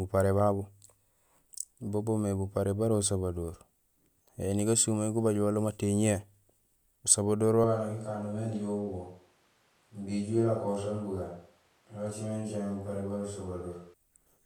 buparé babu bo boomé buparé bara usabadoor. Ēni gasumay gubajo wala matéñiyé, usabadoor wawu nak ikanomé nijoow bubo imbi iju ilakohoor siin bugaan, yo écimé nicaméén buparé bara usabadoor.